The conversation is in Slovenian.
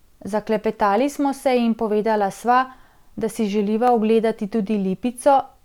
Zaklepetali smo se in povedala sva, da si želiva ogledati tudi Lipico,